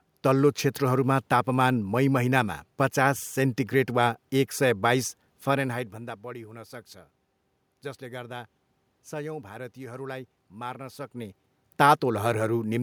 तल्लो क्षेत्रहरूमा तापमान मई महिनामा पचास सेन्टिग्रेड वा एक सय बाइस फरेनहाइटभन्दा बढी हुन सक्छ, जसले गर्दा सयौँ भारतीयहरूलाई मार्न सक्ने तातो लहरहरू